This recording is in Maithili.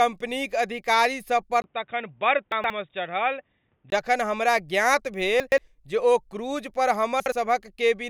कम्पनीक अधिकारीसभ पर तखन बड़ तामस चढ़ल जखन हमरा ज्ञात भेल जे ओ क्रूज पर हमर सभक केबिनक